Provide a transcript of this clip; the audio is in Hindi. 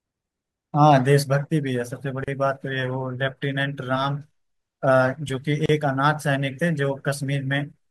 हाँ देशभक्ति भी है सबसे बड़ी बात तो ये है, वो लेफ्टिनेंट राम अ, जो कि एक अनाथ सैनिक थे जो कश्मीर में